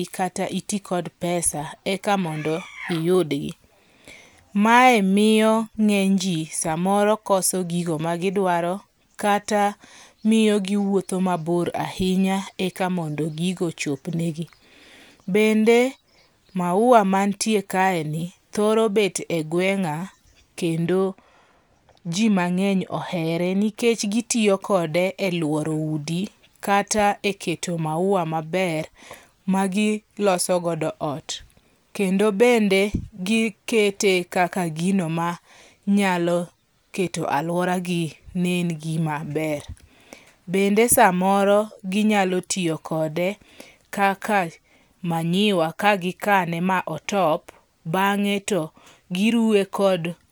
kata iti kod pesa eka mondo iyidgi. Mae miyo ng'eny ji samoro koso gigo magidwaro kata miyo giwuotho mabor ahinya eka mondo gigo ochopnegi. Bende maua mantie kaeni thoro bet e gweng'a kendo ji mang'eny ohere nikech gitiyo kode e lworo udi kata e keto maua maber ma gilosogodo ot. Kendo bende gikete kaka gino ma nyalo keto alworagi nen gima ber. Bende samoro ginyalo tiyo kode kaka manyiwa ka gikane ma otop, bang'e to giruwe gi